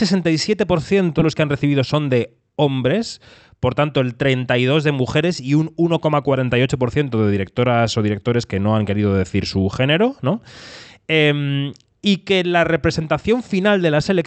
títulos que han recibido son de hombres, por tanto el 32 de mujeres y un 1,48% de directoras o directores que no han querido decir su género, ¿no? Em, y que en la representación final de la